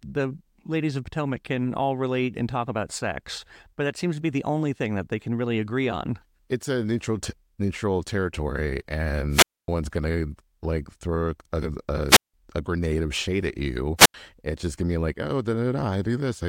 the ladies of Potomac can all relate and talk about sex, but that seems to be the only thing that they can really agree on. It's a neutral t- neutral territory, and one's gonna like throw a, a, a a grenade of shade at you. It's just gonna be like, oh, da da da, I do this, I